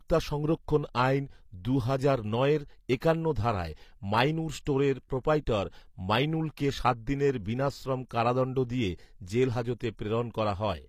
ভোক্তা সংরক্ষণ আইন দুহাজার নয়ের একান্ন ধারায় মাইনুর ষ্টোরের প্রোপাইটর মাইনুলকে সাত দিনের বিনাশ্রম কারাদন্ড দিয়ে জেল হাজতে প্রেরণ করা হয়